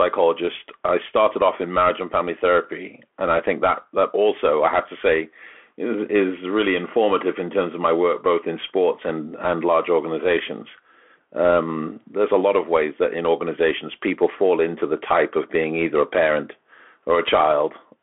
psychologist. I started off in marriage and family therapy, and I think that that also I have to say is is really informative in terms of my work, both in sports and and large organizations. Um, there's a lot of ways that in organizations people fall into the type of being either a parent or a child